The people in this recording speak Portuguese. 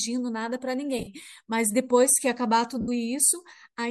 pedindo nada para ninguém. Mas depois que acabar tudo isso, a